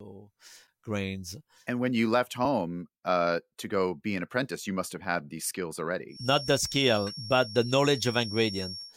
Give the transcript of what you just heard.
or grains. And when you left home uh, to go be an apprentice, you must have had these skills already. Not the skill, but the knowledge of ingredient